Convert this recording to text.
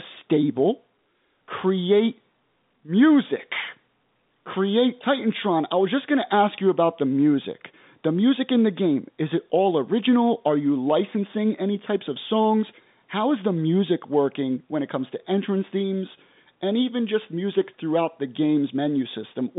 stable, create music, create Titantron. I was just gonna ask you about the music. The music in the game is it all original? Are you licensing any types of songs? How is the music working when it comes to entrance themes? and even just music throughout the game's menu system